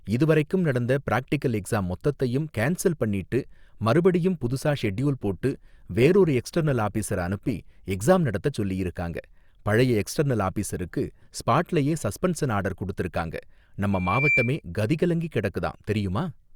இதுவரைக்கும் நடந்த practical exam மொத்தத்தையும் கேன்சல் பண்ணீட்டு மறுபடியும் புதுசா ஷெட்யூல் போட்டு வேறொரு எக்ஸ்டர்னல் ஆபிஸர அனுப்பி எக்ஸாம் நடத்தச் சொல்லியிருக்காங்க பழைய எக்ஸ்டர்னல் ஆபிஸருக்கு ஸ்பாட்லயே சஸ்பன்சன் ஆர்டர் குடுத்துருக்காங்க நம்ம மாவட்டமே கதிகலங்கிக் கெடக்குதாம் தெரியுமா.